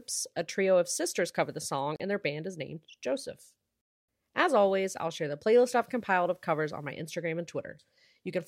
groups, a trio of sisters cover the song and their band is named Joseph. As always, I'll share the playlist I've compiled of covers on my Instagram and Twitter. You can